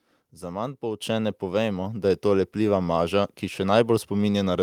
Za manj poučene povejmo, da je to lepljiva maža, ki še najbolj spominja na